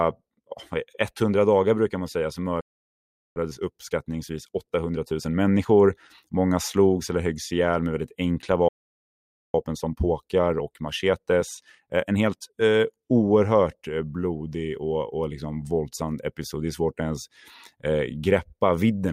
100 dagar brukar man säga så mördades uppskattningsvis 800 000 människor. Många slogs eller höggs ihjäl med väldigt enkla vapen som påkar och machetes. Eh, en helt eh, oerhört eh, blodig och, och liksom våldsam episod. Det är svårt att ens eh, greppa vidden